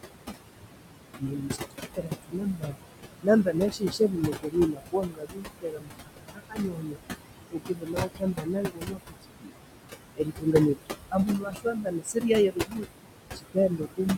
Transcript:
Ina nanasi athi ekereyethu nimbene, nembene yo siyisyabulha okomuyi nokuwangabya wikere mukathaka kanyohonyoho, iwukibya iwunawithe embene nguma kutsi ibiri erikangania wuthi ambu omuwasu owe mbene siyayerebule kyikaghenda oko